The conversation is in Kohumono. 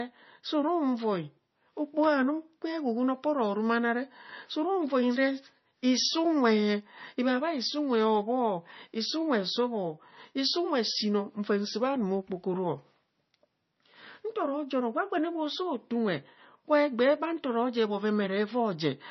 re suu ru voi okpoho anum gwe huhun apoo rorumana re suu ru voi reb isee unwe ikhabha isuu nwe hobhoo isuu nnwe soob isuu nwe shiino nvaa saa numo okpokoro ntoro joro gwagwa ne gwo soo taa unwe egbee baa ntoro jer bhoven mere evai ojer